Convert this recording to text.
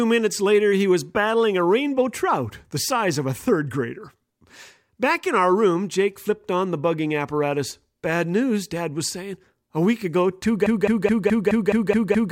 minutes later, he was battling a rainbow trout the size of a third grader. Back in our room, Jake flipped on the bugging apparatus. Bad news, Dad was saying. A week ago, two guys